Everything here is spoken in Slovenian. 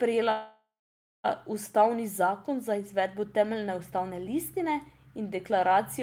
sprejela ustavni zakon za izvedbo temeljne ustavne listine in Deklaracijo